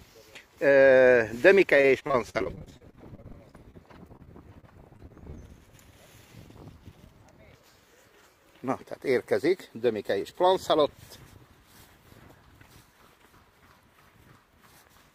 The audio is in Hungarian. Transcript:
Demike és Planszalot. Na, tehát érkezik Demike és Planszalot.